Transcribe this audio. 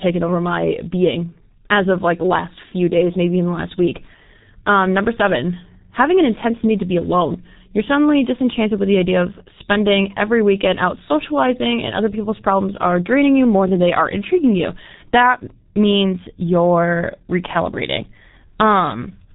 taken over my being as of like the last few days, maybe in the last week. Um, number seven, having an intense need to be alone. You're suddenly disenchanted with the idea of spending every weekend out socializing, and other people's problems are draining you more than they are intriguing you. That means you're recalibrating. Um,